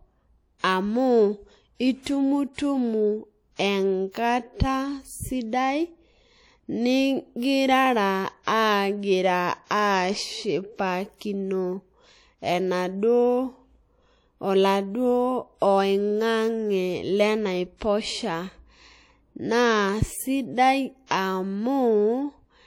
amu itumtumu enkata sidai ningirara ashipakino enaduo oladuo oingangi lenaiposha na sidai amu